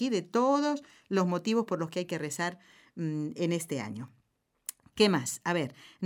de todos los motivos por los que hay que rezar mm, en este año. ¿Qué más? A ver,